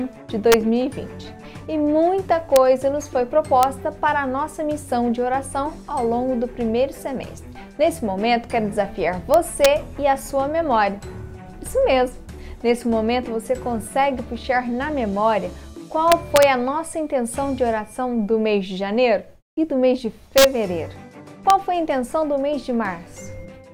de 2020 e muita coisa nos foi proposta para a nossa missão de oração ao longo do primeiro semestre. Nesse momento, quero desafiar você e a sua memória. Isso mesmo! Nesse momento, você consegue puxar na memória qual foi a nossa intenção de oração do mês de janeiro? e do mês de fevereiro. Qual foi a intenção do mês de março?